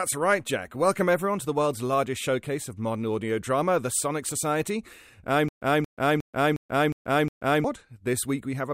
that's right, Jack. Welcome, everyone, to the world's largest showcase of modern audio drama, the Sonic Society. I'm Ward. This week, we have a